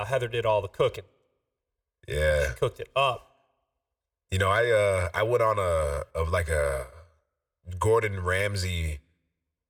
Heather did all the cooking. Yeah. She cooked it up. You know, I uh I went on a of like a Gordon Ramsay